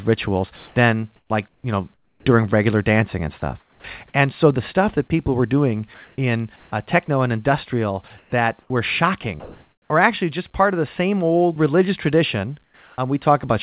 of rituals than like you know during regular dancing and stuff and so the stuff that people were doing in uh, techno and industrial that were shocking or actually just part of the same old religious tradition. Uh, we talk about